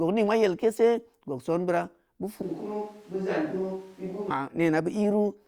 gog ning ma yelke se gog son beura beu fuukunu beu zan kunu bit beu ma nena beu iru